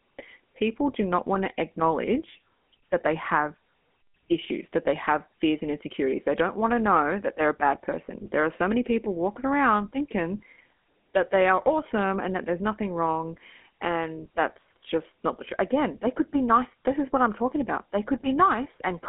people do not want to acknowledge that they have issues, that they have fears and insecurities. They don't want to know that they're a bad person. There are so many people walking around thinking that they are awesome and that there's nothing wrong. And that's just not the truth. Again, they could be nice. This is what I'm talking about. They could be nice and